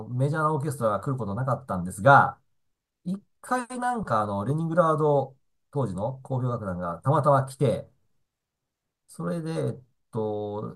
メジャーなオーケストラが来ることなかったんですが、一回なんかあの、レニングラード当時の交響楽団がたまたま来て、それで、えっと、